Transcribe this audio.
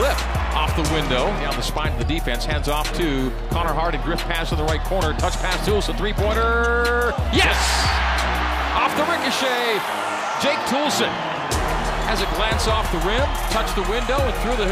flip off the window. Down the spine of the defense, hands off to Connor Hard and Griff pass in the right corner. Touch pass to Wilson, three-pointer. Yes! Off the ricochet, Jake Toolson has a glance off the rim, touched the window, and through the